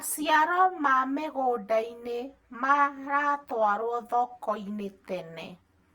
Maciaro ma mĩgũndainĩ maratwarwo thokoinĩ tene.